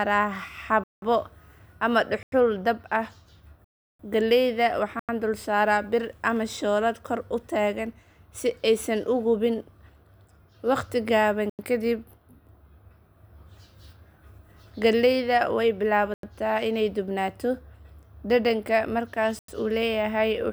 saaraa xaabo ama dhuxul dab ah. Galleeyda waxaan dul saaraa bir ama shoolad kor u taagan si aysan u gubin. Waqti gaaban ka dib galleeyda way bilaabataa inay dubnaato, dhadhanka markaas uu leeyahay